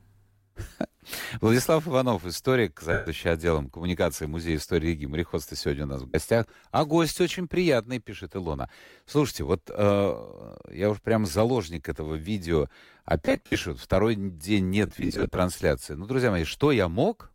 Владислав Иванов, историк, заведующий отделом коммуникации Музея истории Риги мореходства, сегодня у нас в гостях. А гость очень приятный, пишет Илона. Слушайте, вот э, я уж прям заложник этого видео. Опять пишут, второй день нет видеотрансляции. Ну, друзья мои, что я мог,